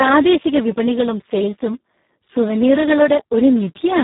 പ്രാദേശിക വിപണികളും സെയിൽസും സുവനീറുകളുടെ ഒരു നിധിയാണ്.